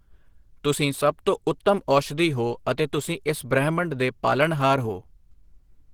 ਤੁਸੀਂ ਸਭ ਤੋਂ ਉੱਤਮ ਔਸ਼ਧੀ ਹੋ ਅਤੇ ਤੁਸੀਂ ਇਸ ਬ੍ਰਹਿਮੰਡ ਦੇ ਪਾਲਣਹਾਰ ਹੋ।